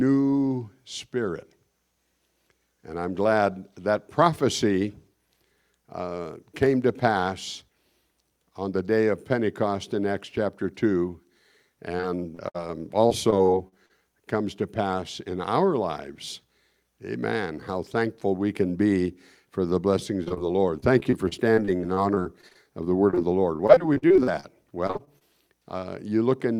new spirit. And I'm glad that prophecy uh, came to pass on the day of Pentecost in Acts chapter 2 and um, also comes to pass in our lives. Amen. How thankful we can be for the blessings of the Lord. Thank you for standing in honor of the word of the Lord. Why do we do that? Well, uh, you look